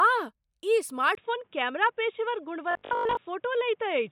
वाह! ई smartphone camera पेशेवर गुणवत्ता बला फोटो लैत अछि।